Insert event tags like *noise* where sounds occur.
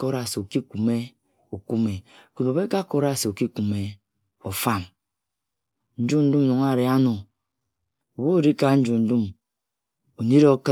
wa se okikume, okume Kin ebhu eka-kot wa se okikume fam. Nju-ndum nong an ano, ebhu ori ka nju-ndam, *unintelligible* okin